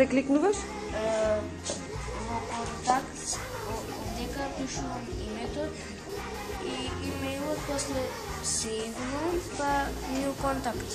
кликнуваш? Во контакт, дека пишувам името и имејлот после сигнал, па у контакт.